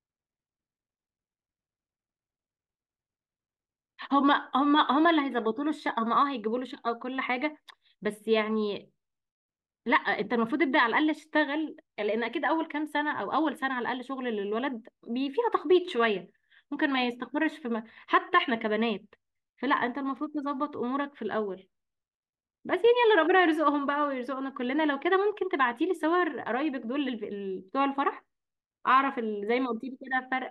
هما هما هما اللي هيظبطوا له الشقه هما اه هيجيبوا له شقه وكل حاجه بس يعني لا انت المفروض تبدا على الاقل تشتغل لان اكيد اول كام سنه او اول سنه على الاقل شغل للولد بي فيها تخبيط شويه ممكن ما يستقرش في م... حتى احنا كبنات فلا انت المفروض تظبط امورك في الاول بس يعني يلا ربنا يرزقهم بقى ويرزقنا كلنا لو كده ممكن تبعتي لي صور قرايبك دول للف- ال- بتوع الفرح اعرف ال... زي ما قلتي لي كده فرق